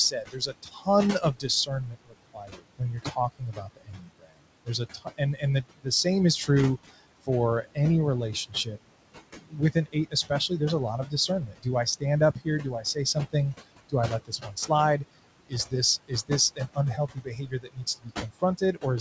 said, there's a ton of discernment required when you're talking about the enneagram. There's a ton, and and the the same is true for any relationship with an eight, especially, there's a lot of discernment. Do I stand up here? Do I say something? Do I let this one slide? Is this is this an unhealthy behavior that needs to be confronted, or is